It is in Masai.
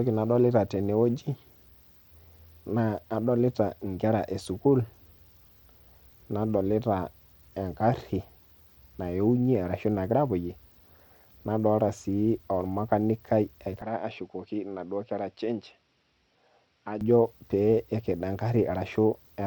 nadolita tenewueji, naa adolita inkera esukuul, nadolita egarri naewunye ashu nagira apoyie, nadolta si ormakanikai egira ashukoki inaduo chenji, ajo pee eked egarri arashu